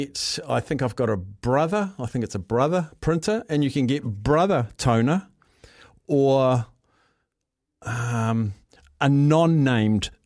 get. I think I've got a brother. I think it's a brother printer, and you can get brother toner or um, a non named